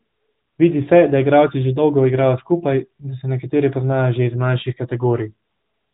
Vidi se, da igralci že dolgo igrajo skupaj, in da se nekateri poznajo že iz mlajših kategorij.